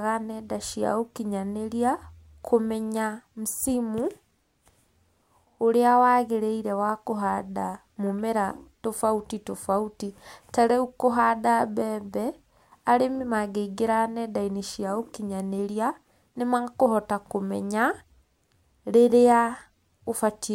nenda cia ũkinyanĩria kũmenya msimu ũrĩa wagĩrĩire wa kũhanda mũmera tofauti tofauti, ta rĩu kũhanda mbembe, arĩmi mangĩingĩra nenda-inĩ cia ũkinyanĩria, nĩ makũhota kũmenya, rĩrĩa ũbatie